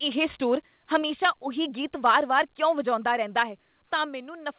ਇਹ ਸਟੋਰ ਹਮੇਸ਼ਾ ਉਹੀ ਗੀਤ ਵਾਰ ਵਾਰ ਕਿਉਂ ਵਜਾਉਂਦਾ ਰਹਿੰਦਾ ਹੈ ਤਾਂ ਮੈਨੂੰ